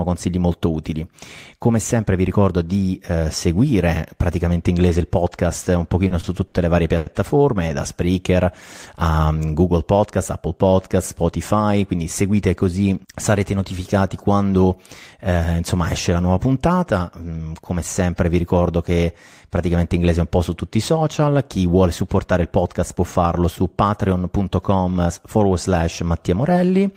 consigli molto utili. Come sempre vi ricordo di eh, seguire praticamente inglese il podcast un pochino su tutte le varie piattaforme, da Spreaker a mm, Google Podcast, Apple Podcast, Spotify, quindi seguite così sarete notificati quando eh, insomma esce la nuova puntata. Mm, come sempre vi ricordo che praticamente inglese è un po' su tutti i social, chi vuole supportare il podcast può fare farlo su patreon.com forward slash Mattia Morelli